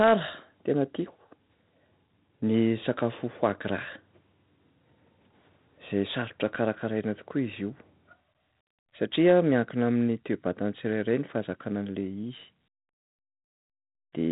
tsara tena tiako ny sakafo foie gras, zay sarotra karakaraina tokoa izy io satria miankina amin'ny toe-batan'ny tsirairay ny fahazakana an'lay izy de